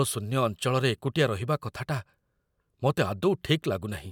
ଅଞ୍ଚଳରେ ଏକୁଟିଆ ରହିବା କଥାଟା ମୋତେ ଆଦୌ ଠିକ୍ ଲାଗୁନାହିଁ।